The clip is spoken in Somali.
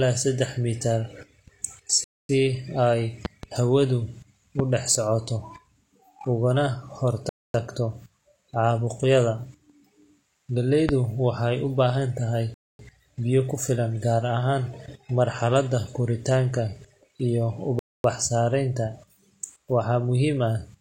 ilaa saddex mitir si ay hawadu u dhex socoto ugana hortagto caabuqyada. Galleyda waxay u baahan tahay biyo ku filan gaar ahaan marxaladda koritaanka iyo ubax sameynta. Waxaana muhiim ah